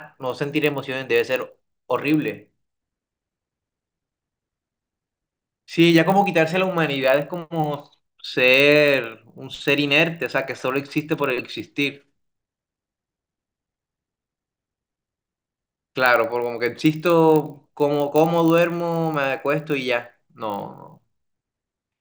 no sentir emociones debe ser horrible. Sí, ya como quitarse la humanidad es como ser un ser inerte, o sea, que solo existe por existir. Claro, por como que existo, como, como duermo, me acuesto y ya. No, no. no.